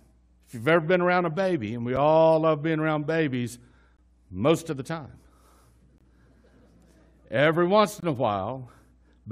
if you've ever been around a baby, and we all love being around babies most of the time, every once in a while,